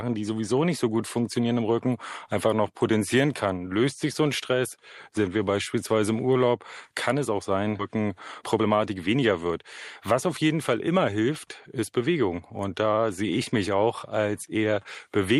Sachen, die sowieso nicht so gut funktionieren im Rücken, einfach noch potenzieren kann. Löst sich so ein Stress, sind wir beispielsweise im Urlaub, kann es auch sein, Rückenproblematik weniger wird. Was auf jeden Fall immer hilft, ist Bewegung. Bewegung. Und da sehe ich mich auch als eher